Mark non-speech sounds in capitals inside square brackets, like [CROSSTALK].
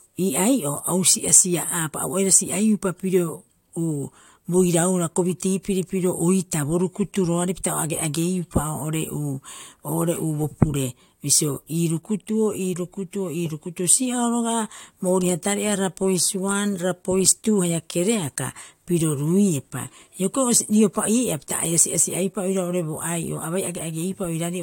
ii ai'oo au si'asi'a'aapa au aira si'aiupa pirio bo irauhara kobitiipiri pirio oitaa bo rukuturoarei pita o age'ageiupa oo'ore u oo'ore u bo pure. Bisio, ii rukutuo, ii rukutuo, ii rukutuo, si'ao roga'a booriha tari'a Rapois uan Rapois tuu haia kereaka piro ruiepa. Hioko'i [NOISE] riopa ii'aa pita aira si'asi'aiupa oirau oo'ore bo ai'o a bai age'ageiupaa oiraarei